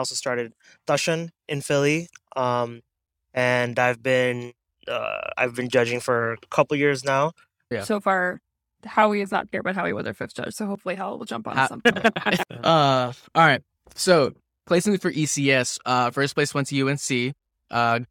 also started Dushan in Philly um, and I've been uh, I've been judging for a couple years now. Yeah. So far, Howie is not here, but Howie was our fifth judge. So hopefully, Hal will jump on ha- something. Eh, uh, all right. So placing for ECS, uh, first place went to UNC. Uh,